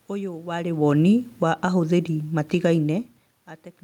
ũyũ warĩ mawoni ma ahũthĩri matigaine a